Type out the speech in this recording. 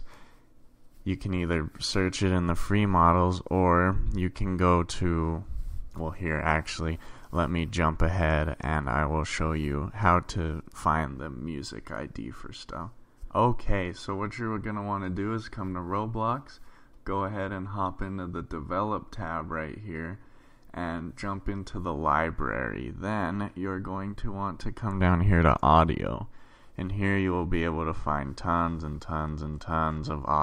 you can either search it in the free models or you can go to well here actually let me jump ahead and I will show you how to find the music ID for stuff. Okay, so what you're going to want to do is come to Roblox, go ahead and hop into the develop tab right here and jump into the library. Then you're going to want to come down here to audio and here you will be able to find tons and tons and tons of